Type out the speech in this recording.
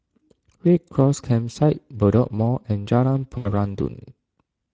Red Cross Campsite Bedok Mall and Jalan Peradun